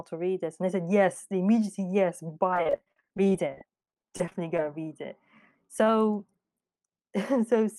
to read this, and they said yes, the immediately yes, buy it, read it, definitely go read it. So, so